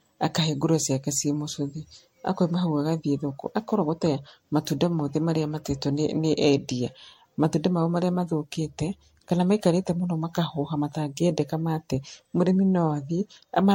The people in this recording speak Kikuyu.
akahe ngũrũwe ciake ciĩ mũcũthi. Akauma hau agathiĩ thoko akarogota matunda mothe marĩa matetwo nĩ, nĩ endia, matunda mao marĩa mathũkĩte kana maikarĩte mũno makahoha matangĩendeka mate, mũrĩmi no athiĩ